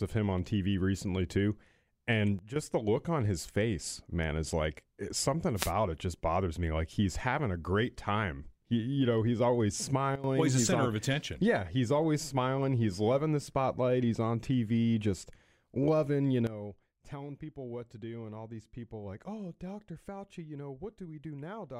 of him on TV recently too, and just the look on his face, man, is like something about it just bothers me. Like he's having a great time. He, you know, he's always smiling. Well, he's, he's the center on, of attention. Yeah, he's always smiling. He's loving the spotlight. He's on TV, just loving, you know, telling people what to do. And all these people like, oh, Dr. Fauci, you know, what do we do now,